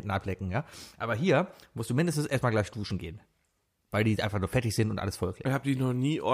ablecken, ja. Aber hier musst du mindestens erstmal gleich duschen gehen. Weil die einfach nur fettig sind und alles voll Ich habe die noch nie